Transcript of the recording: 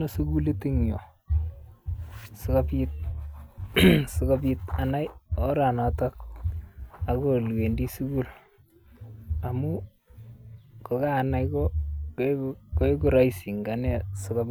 sukulit eng nyuu, sikopit anai oranata akoi olewendi sukul amun kokanai koeku raisi eng anee sikopit